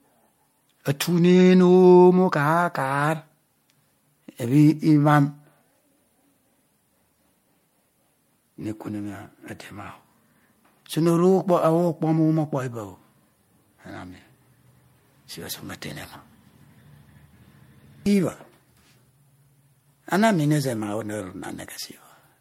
atughuneen kaar kaar ebhi ibhan iuekumete raa bho suo. uruukpo nomokpo ibapabho ananiin sibhasin eten emi sibla amaihin ezo. enabho maru naneghe sibhabho